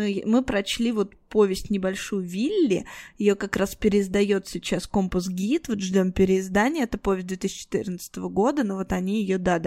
ну, мы прочли вот повесть небольшую Вилли, ее как раз переиздает сейчас Компас Гид, вот ждем переиздания, это повесть 2014 года, но ну, вот они ее, да-да,